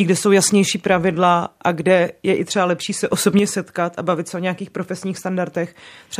kde jsou jasnější pravidla a kde je i třeba lepší se osobně setkat a bavit se o nějakých profesních standardech, třeba